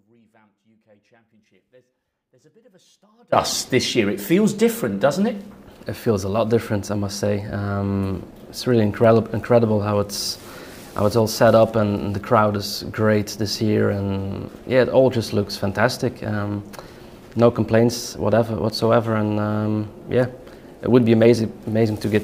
stardust this year. It feels different, doesn't it? It feels a lot different, I must say. Um, it's really incredible, incredible how it's how it's all set up, and the crowd is great this year, and yeah, it all just looks fantastic. Um, no complaints, whatever, whatsoever, and um, yeah, it would be amazing, amazing to get